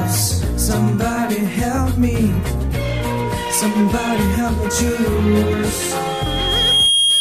Somebody help me Somebody help me choose